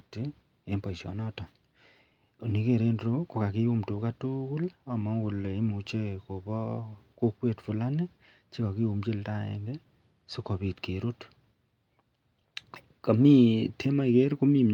en baishet noton akoniger en ireyu ko kakiyum tuga tugul akamangu Kole imuche Koba kokwet Fulani chekakiyumnchi olda agenge sikobit kerut temiiger komiten